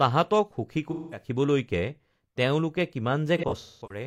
তাহাতঁক সুখী ৰাখিবলৈকে তেওঁলোকে কিমান যে কষ্ট কৰে